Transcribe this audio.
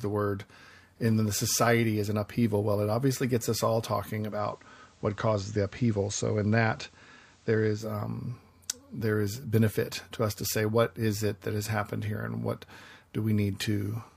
the word, in the society is an upheaval. Well, it obviously gets us all talking about what causes the upheaval. So, in that, there is. Um, there is benefit to us to say what is it that has happened here and what do we need to